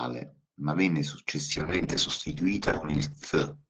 medievale, ma venne successivamente sostituita con il "th".